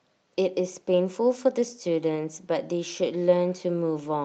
IT is painful for the students but they should learn to move